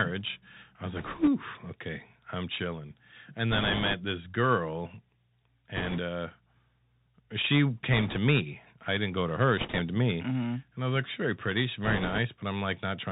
marriage, I was like, whew, okay, I'm chilling. And then I met this girl, and uh, she came to me. I didn't go to her; she came to me, mm-hmm. and I was like, she's very pretty, she's very nice, but I'm like not trying